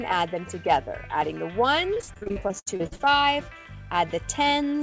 add them together, adding the 1s, 3 plus 2 is 5, add the 10s,